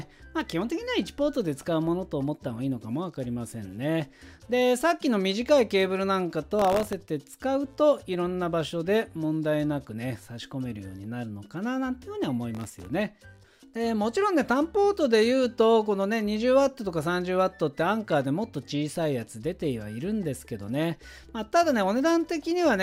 まあ、基本的には1ポートで使うものと思った方がいいのかも分かりませんね。で、さっきの短いケーブルなんかと合わせて使うといろんな場所で問題なくくね差し込めるようになるのかななんていうふうには思いますよね。えー、もちろんね、タンポートで言うと、このね、20W とか 30W ってアンカーでもっと小さいやつ出てはいるんですけどね。まあ、ただね、お値段的にはね、